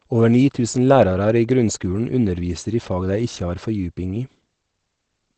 Over 9.000 lærarar i grunnskulen underviser i fag dei ikkje har fordjuping i.